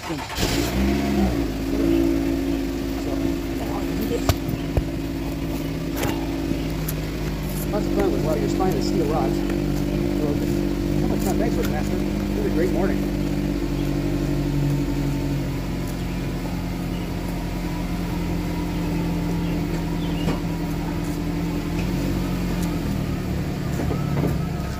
we pull out of your spine is steel rods. Oh, okay. oh my God, thanks for master. What a great morning.